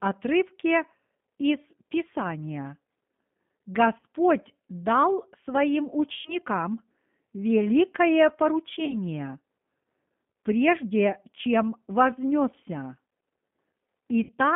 отрывке из Писания. Господь дал своим ученикам великое поручение, прежде чем вознесся. Итак,